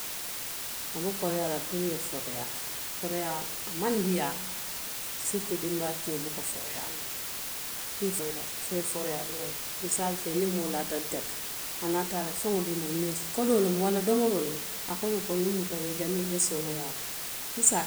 a be koleyaa puru i foroyaa. Foroyaa a maŋ diyaa, siritu dimbaayaa tio i foroyaa noo. Misaalifee niŋ moo laata nte la, a ye ala feŋ dii nnaa niŋ kodoo le mu waraŋ domoroo a ko nñe ko ñiŋ muta nñe janniŋ nbe soolaa a ma, nse a